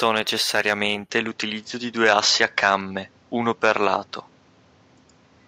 necessariamente l'utilizzo di due assi a camme, uno per lato.